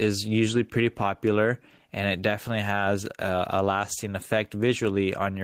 is usually pretty popular, and it definitely has a, a lasting effect visually on your